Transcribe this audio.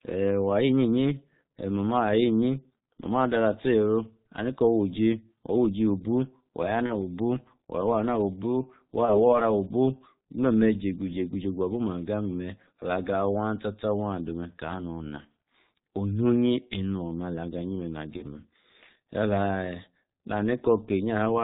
eeh. waa ayi-íyíe. yiē mamoh ayī eyiē yiē mamoh ada reey astore-ru. aha ni kor woo-ggi. waa wooggí. wooh-booh. wa-wanah woo-booh wa-bah woor-ora woo-booh. me mme jîegu-jie-gu jîe-gu-wa. booh mah aga me mme. alah aga-wah tiar. wan. adowo. kana nu-nah? oflo-yiē. eno amah alah gah yiē. na gí́ mme alíayí ni kor-kí híe-yaa. wah.